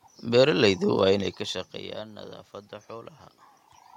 Beeralayda waa in ay ka shaqeeyaan nadaafadda xoolaha.